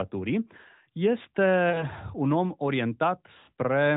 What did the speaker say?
magistraturii. Este un om orientat spre